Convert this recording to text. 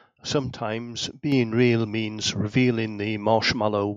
Sometimes being real means revealing the marshmallow